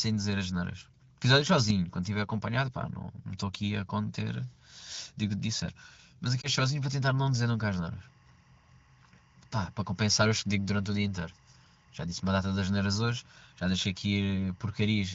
sem dizer as neiras. Episódio sozinho, quando estiver acompanhado, pá, não estou aqui a conter, digo de disser. Mas aqui sozinho vou tentar não dizer nunca as neiras. Pá, para compensar os que digo durante o dia inteiro. Já disse uma data das neiras hoje, já deixei aqui porcarias.